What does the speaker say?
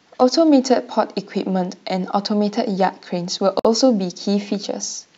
automated port equipment and automated yard cranes will also be key features